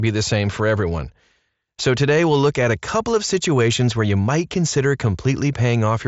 be the same for everyone. So, today we'll look at a couple of situations where you might consider completely paying off